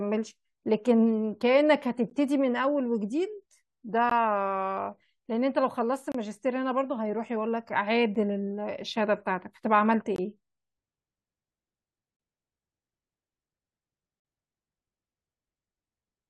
تكملش لكن كأنك هتبتدي من أول وجديد ده لأن أنت لو خلصت ماجستير هنا برضه هيروح يقول لك عادل ال- الشهادة بتاعتك فتبقى عملت إيه؟